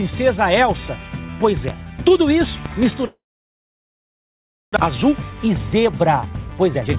princesa Elsa. Pois é, tudo isso misturado azul e zebra. Pois é,